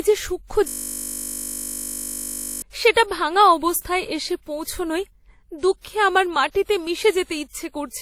যে সূক্ষ্ম সেটা ভাঙা অবস্থায় এসে পৌঁছানোয় দুঃখে আমার মাটিতে মিশে যেতে ইচ্ছা করছিল।